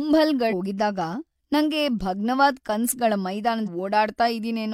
ಕುಂಭಲ್‌ಗಢ ಹೋಗಿದ್ದಾಗ ನಂಗೆ ಭಗ್ನವಾದ್ ಕನ್ಸ್‌ಗಳ ಮೈದಾನದಲ್ಲಿ ಓಡಾಡ್ತಾ ಇದೀನೇನೋ